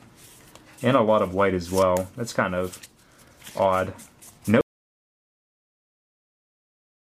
And a lot of white as well. That's kind of odd. No Chimera,